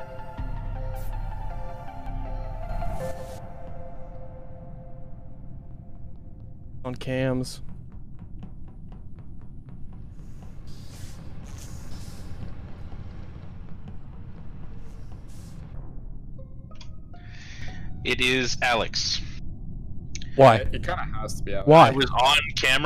On cams. It is Alex. Why? It, it kind of has to be Alex. Why? I was on cameras